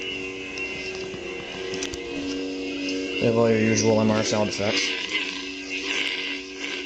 You have all your usual MR sound effects.